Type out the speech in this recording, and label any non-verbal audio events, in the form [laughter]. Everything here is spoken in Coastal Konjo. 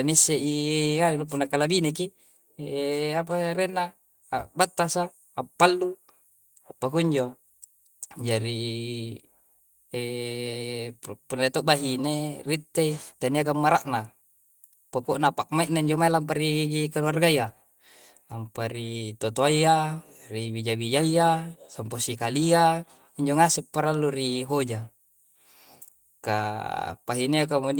tada'nisse iiyanu punna kanabine ki. [hesitation] apa renna a bata'sa, appalu, apa kunjo. Jarii [hesitation] pronetobahi'ne ritte teniagano mara'na, poko'na pa'mai inna injo mae lamparee keluargayya, lampare totoyya, ri wija-wijayya, somposikali'yya, injo ngasu palaluri hoja'. [hesitation] pahineyya kaumanina